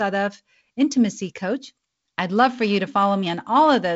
Sadaf Intimacy Coach. I'd love for you to follow me on all of those